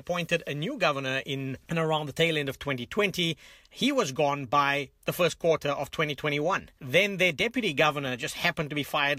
appointed a new governor in and around the tail end of 2020. He was gone by the first quarter of 2021. Then their deputy governor just happened to be fired